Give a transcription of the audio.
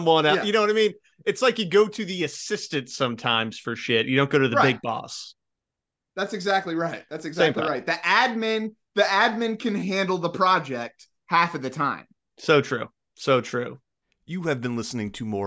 someone else. Yeah. You know what I mean? It's like you go to the assistant sometimes for shit. You don't go to the right. big boss. That's exactly right. That's exactly right. The admin, the admin can handle the project half of the time. So true. So true. You have been listening to more